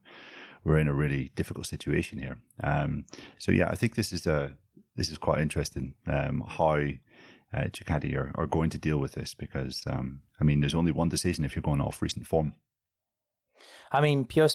we're in a really difficult situation here? Um, so yeah, I think this is a this is quite interesting um, how uh, Ducati are, are going to deal with this because, um, I mean, there's only one decision if you're going off recent form. I mean, pure